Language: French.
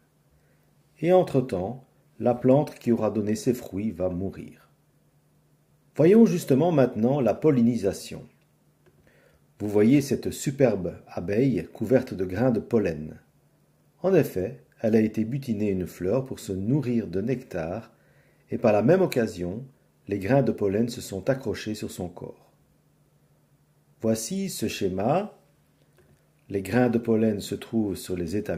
Et entre-temps, la plante qui aura donné ses fruits va mourir. Voyons justement maintenant la pollinisation. Vous voyez cette superbe abeille couverte de grains de pollen. En effet, elle a été butinée une fleur pour se nourrir de nectar, et par la même occasion, les grains de pollen se sont accrochés sur son corps. Voici ce schéma. Les grains de pollen se trouvent sur les